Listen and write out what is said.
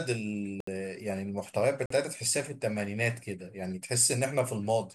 ال... يعني المحتويات بتاعتها تحسها في الثمانينات كده يعني تحس ان احنا في الماضي